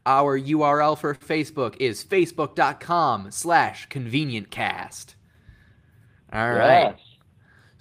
our URL for Facebook is facebook.com slash convenientcast. All right. Yes.